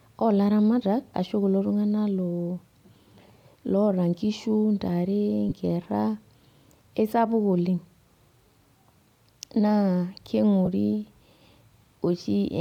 olaramatak ashu kulo tunganak looloota nkishu , ntare , nkera isapuk oleng naa kingori oshi